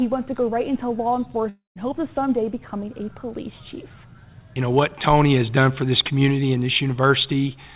wants to go right into law enforcement hopes of someday becoming a police chief you know what Tony has done for this community and this university